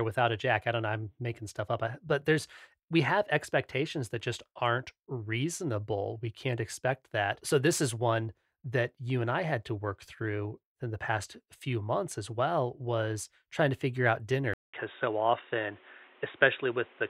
without a jack. I don't know. I'm making stuff up, but there's we have expectations that just aren't reasonable. We can't expect that. So this is one that you and I had to work through in the past few months as well was trying to figure out dinner because so often especially with the